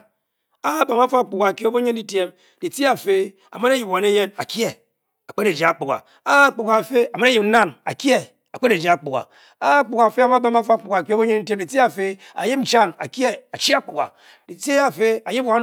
omar yep wanne iyen okey oman yep oly